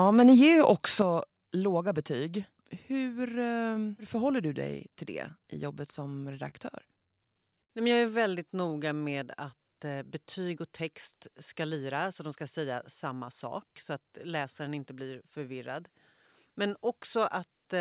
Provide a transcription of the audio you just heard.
men ni ger ju också låga betyg. hur eh, förhåller du dig till det i jobbet som redaktör? men jag är väldigt noga med att eh, betyg och text ska lira, så de ska säga samma sak så att läsaren inte blir förvirrad. Men också att